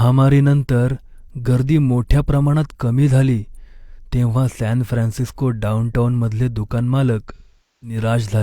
महामारीनंतर गर्दी मोठ्या प्रमाणात कमी झाली तेव्हा सॅन फ्रान्सिस्को डाउनटाउनमधले दुकान मालक निराश